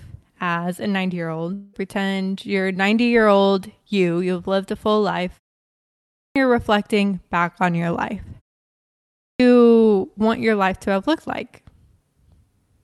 as a 90 year old, pretend you're 90 year old you, you've lived a full life, you're reflecting back on your life. you want your life to have looked like?